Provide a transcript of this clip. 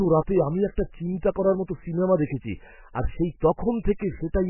গতরাতে আমি একটা চিন্তা করার মতো সিনেমা দেখেছি আর সেই তখন থেকে সেটাই